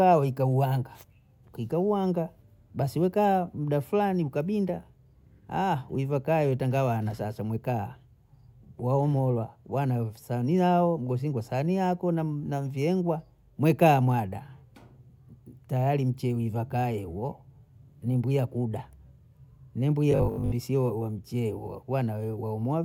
waeka uwanga kieka uwanga basi weka muda Fulani ukabinda wiva kaya watenga wana sasa mwekaa, waomola wana waofsa niao mgosingwa sahani yakwe na mvyeengwa mweka amwada, tayari mcheye uiva kaye huo, ni mbuya kuda ni mbuya uendishie huo mcheye huo wana waumwage